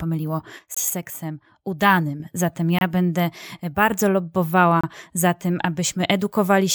pomyliło z seksem udanym. Zatem ja będę y, bardzo lobbowała za tym, abyśmy edukowali